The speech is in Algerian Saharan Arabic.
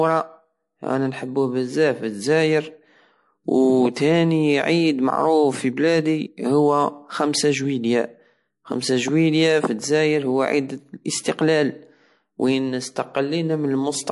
انا نحبو بزاف عدزاير وتاني عيد معروف في بلادي هو خمسة جويلية خمسة جويلية في دزاير هو عيد الاستقلال وين ستقلينا من